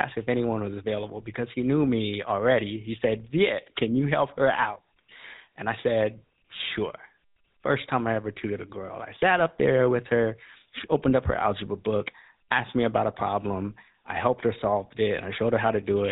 ask if anyone was available because he knew me already. He said, Viet, can you help her out? And I said, sure. First time I ever tutored a girl, I sat up there with her. She opened up her algebra book, asked me about a problem. I helped her solve it and I showed her how to do